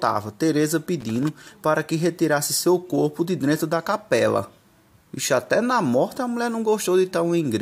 Teresa pedindo para que retirasse seu corpo de dentro da capela. Vixe, até na morte a mulher não gostou de estar em igreja,